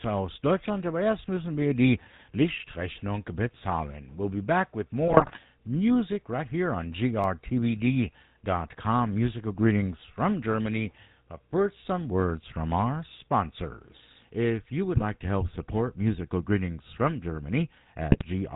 aus Deutschland. Aber erst müssen wir die Lichtrechnung bezahlen. We'll be back with more music right here on grtvd.com. Musical greetings from Germany. But first, some words from our sponsors. If you would like to help support Musical Greetings from Germany at